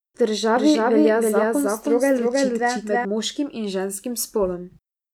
V državi velja zakon stroge ločitve med moškim in ženskim spolom.